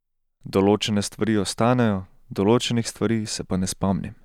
Določene stvari ostanejo, določenih stvari se pa ne spomnim.